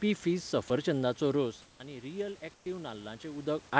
fizz सफरचंदाचो रोस आनी रियल ॲक्टिव नाल्लाचें उदक